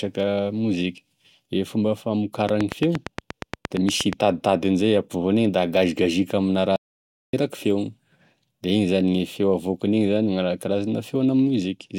resaka mozika, e fomba famokarany feo da misy taditadiny zay apovoany egny da agazigaziky amina raha miteraky feo, da igny zany gne feo avokinigny zany raha karazan'e feona moziky,